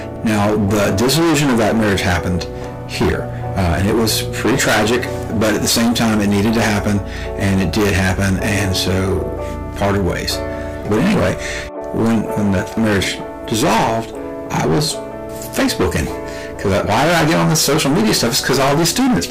Now, the dissolution of that marriage happened here uh, and it was pretty tragic, but at the same time, it needed to happen and it did happen, and so parted ways. But anyway, when, when the marriage dissolved, I was Facebooking. Because why did I get on the social media stuff? It's because all these students.